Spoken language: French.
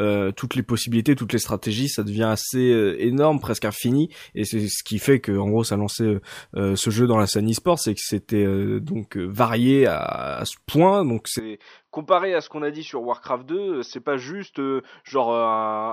euh, toutes les possibilités, toutes les stratégies, ça devient assez énorme, presque infini, et c'est ce qui fait que en gros ça lançait ce jeu dans la scène e-sport, c'est que c'était donc varié à, ce point. Donc c'est comparé à ce qu'on a dit sur Warcraft 2, c'est pas juste genre un,